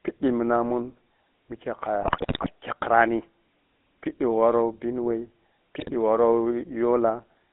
piɓɓi mina mun mikhe kha khekkirani piɓɓi waro benuwai, piɓɓi waroi yola,